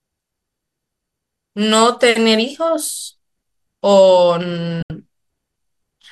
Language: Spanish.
¿No tener hijos o,